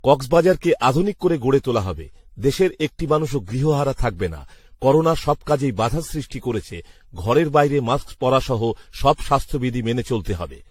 কক্সবাজারকে আধুনিক করে গড়ে তোলা হবে৷ দেশের একটি মানুষও গৃহহারা থাকবে না৷ করোনা সব কাজেই বাধার সৃষ্টি করেছে৷ঘরের বাইরে মাস্ক পরাসহ সব স্বাস্থ্যবিধি মেনে চলতে হবে